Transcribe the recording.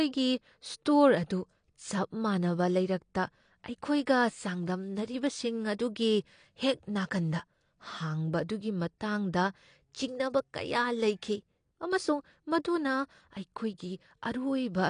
store ꯑꯗꯨ ꯆꯞ ꯃꯥꯟꯅꯕ ꯂꯩꯔꯛꯇ ꯑꯩꯈꯣꯏꯒ ꯆꯥꯡꯗꯝꯅꯔꯤꯕꯁꯤꯡ ꯑꯗꯨꯒꯤ ꯍꯦꯛ ꯅꯥꯀꯟꯗ ꯍꯥꯡꯕ ꯑꯗꯨꯒꯤ ꯃꯇꯥꯡꯗ ꯆꯤꯡꯅꯕ ꯀꯌꯥ ꯂꯩꯈꯤ ꯑꯃꯁꯨꯡ ꯃꯗꯨꯅ ꯑꯩꯈꯣꯢꯒꯤ ꯑꯔꯣꯢꯕ